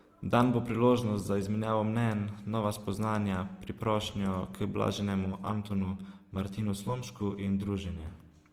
Dan bo priložnost za izmenjavo mnenj, nova spoznanja, priprošnjo k blaženemu Antonu Martinu Slomšku in druženje.